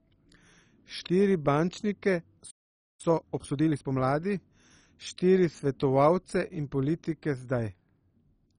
Štiri bančnike so obsodili spomladi, štiri svetovalce in politike zdaj.